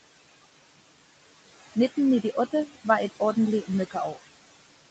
- 1998 var et ordentlig møkkaår.